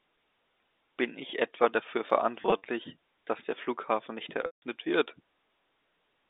Bin ich etwa dafür verantwortlich, dass der Flughafen nicht eröffnet wird?